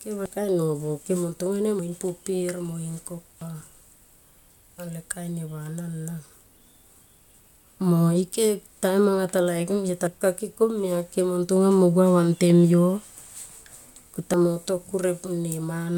ke vonem kain, kain nobung kemo ntonga nema in poper mo homkok ka angale kain neva ana nama moike taim anga talaikim taripka ke komia komontonga mo gua vantem yo kuta moto kur e mana